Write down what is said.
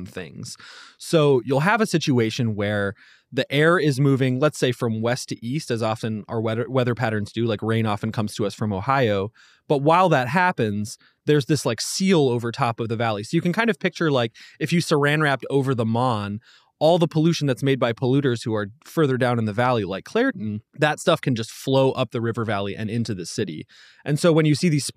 things. So you'll have a situation where the air is moving, let's say from west to east, as often our weather, weather patterns do, like rain often comes to us from Ohio. But while that happens, there's this like seal over top of the valley. So you can kind of picture like if you saran wrapped over the Mon, all the pollution that's made by polluters who are further down in the valley, like Clairton, that stuff can just flow up the river valley and into the city. And so when you see these